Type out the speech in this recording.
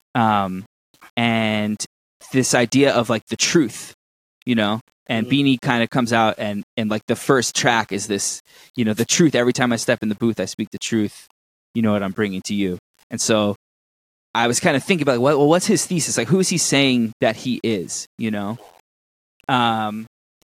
um, and this idea of like the truth you know and mm-hmm. beanie kind of comes out and and like the first track is this you know the truth every time i step in the booth i speak the truth you know what i'm bringing to you and so i was kind of thinking about well, what's his thesis like who is he saying that he is you know um